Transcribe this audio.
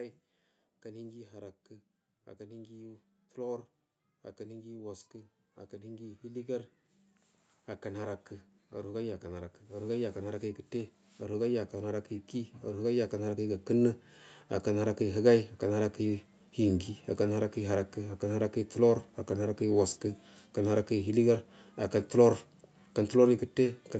akan hinjiya hinji akan hinjigu harakə akon hinjiyu tutor akan hirgiyu waskə akan hinjiyu hiligar akan harakə aru higaiyu akaharam aru higaiyu akah harakəyu gutte aru higaiyu akkan harakəyu kii aru higaiyu akan harakəyu gakənnə akan harrakyu higai akan harakəyu hinji akan harakyu hanakə akan harakəyu tutor akan harorkyu waskə akan harakəyu hiligar akay tulor akan tuloryu gətte akan